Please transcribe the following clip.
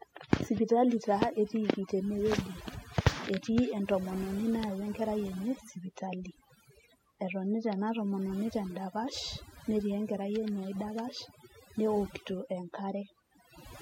sipitali taa etiiki tenewueji etii entomononi nayawua enkerai enye sipitali etonita ena tomononi tendapash netii enkera enye ae dapash newokito enkare